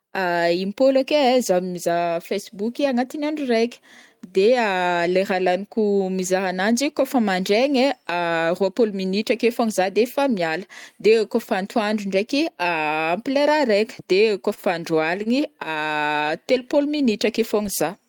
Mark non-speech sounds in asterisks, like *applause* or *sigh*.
*hesitation* im-pôlo akeo zah mizaha Facebook agnatin'ny andro raiky, de *hesitation* lera laniko mizaha ananjy kaofa mandraingny ai *hesitation* roapôlo minitra akeo fogna zah de efa miala, de kaof antoandro ndraiky *hesitation* ampy lera araiky, de kaofa andro aligny *hesitation* telopôlo minitra akeo fogna zah